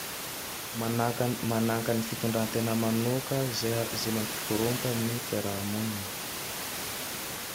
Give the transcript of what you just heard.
Mananka mananka ny fitondra-tegna manoka zay zay mampikoronta ny fiaraha-monigne.